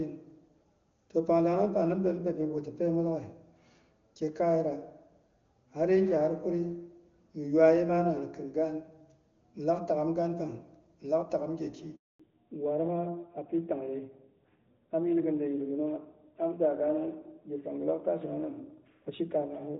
pang dangnang pang nimbei mi pyepyei gu ti pyem miginu laghai, kye kayara har yinghe har kuri mi yuaiyima naan kɨn gaan. Mɨlak taghim gaan, milak taghiru gheki, mɨ warima api tangyei am yilgin dei yilgɨnungha. Am da gaanu, ghe pangu laak ta shenong nam ko shikamaakgwu,